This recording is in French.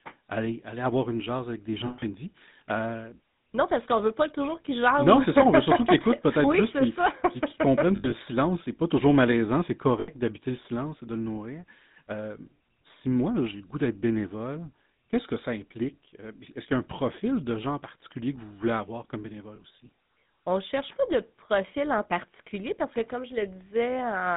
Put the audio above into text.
allez, allez avoir une jase avec des gens en fin de vie. Euh, non, parce qu'on veut pas toujours qu'ils jasent. Non, c'est ça, on veut surtout qu'ils écoutent peut-être plus, puis, qu'ils comprennent que le silence, n'est pas toujours malaisant, c'est correct d'habiter le silence et de le nourrir. Euh, si moi, j'ai le goût d'être bénévole, Qu'est-ce que ça implique? Euh, est-ce qu'il y a un profil de gens en particulier que vous voulez avoir comme bénévole aussi? On ne cherche pas de profil en particulier parce que, comme je le disais